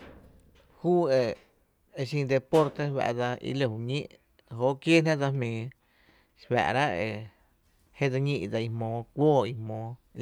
júú e xin deporte fá’ dsa i ló ju ñíí’ jóó kiééjnáá’ dsa jmíi fáá’ráá’ e jé dse ñíí’ dsa i jmóó kuóó i jmóó